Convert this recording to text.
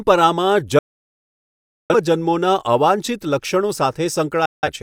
પરંપરામાં, જન્મોના અવાંછિત લક્ષણો સાથે સંકળાયેલા